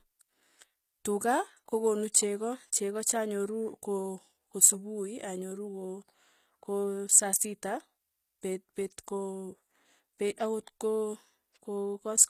tuka kokonu cheko, cheko cha anyoru ko ko supuhi anyoru ko ko saa sita, pet- pet ko pe akot ko- ko- koskoleng